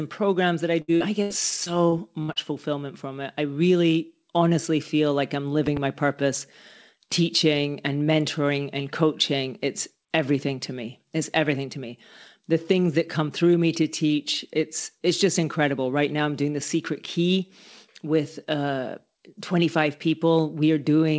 and programs that I do. I get so much fulfillment from it. I really honestly feel like I'm living my purpose teaching and mentoring and coaching. It's everything to me. It's everything to me. The things that come through me to teach, it's it's just incredible. Right now I'm doing the secret key with uh 25 people. We are doing